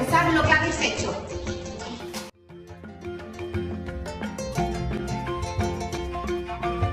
pensar lo que habéis hecho.